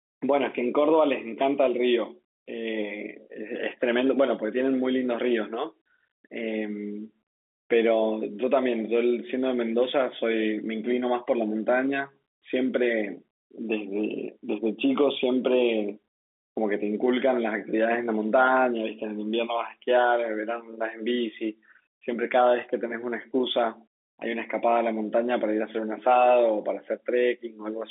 Bueno, es que en Córdoba les encanta el río. Eh, es, es tremendo. Bueno, porque tienen muy lindos ríos, ¿no? Eh, pero yo también, yo el- siendo de Mendoza, soy, me inclino más por la montaña. Siempre, desde, desde chico, siempre como que te inculcan las actividades en la montaña, ¿viste? En invierno vas a esquiar, en verano andas en bici. Siempre cada vez que tenés una excusa, hay una escapada a la montaña para ir a hacer un asado o para hacer trekking o algo